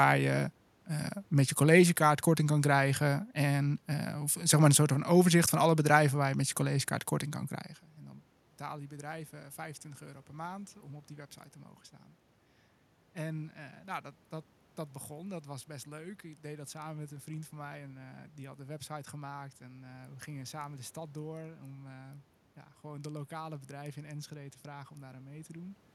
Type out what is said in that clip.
waar je eh, met je collegekaart korting kan krijgen. En eh, of, zeg maar een soort van overzicht van alle bedrijven waar je met je collegekaart korting kan krijgen. En dan betalen die bedrijven 25 euro per maand om op die website te mogen staan. En nou, dat, dat, dat begon. Dat was best leuk. Ik deed dat samen met een vriend van mij. En eh, die had de website gemaakt. En eh, we gingen samen de stad door. Om eh, ja, gewoon de lokale bedrijven in Enschede te vragen om daar aan mee te doen.